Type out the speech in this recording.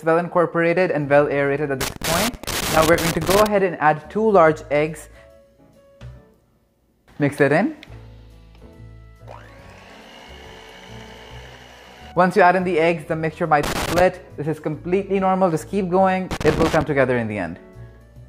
well incorporated and well aerated at this point. Now we're going to go ahead and add 2 large eggs. Mix it in. Once you add in the eggs, the mixture might split. This is completely normal, just keep going. It will come together in the end.